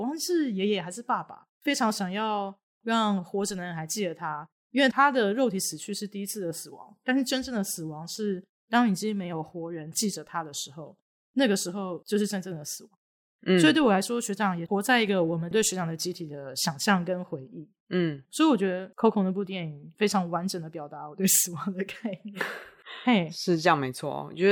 我忘记是爷爷还是爸爸，非常想要让活着的人还记得他，因为他的肉体死去是第一次的死亡，但是真正的死亡是当已经没有活人记着他的时候，那个时候就是真正的死亡。嗯，所以对我来说，学长也活在一个我们对学长的集体的想象跟回忆。嗯，所以我觉得 Coco 那部电影非常完整的表达我对死亡的概念。嘿，是这样没错我觉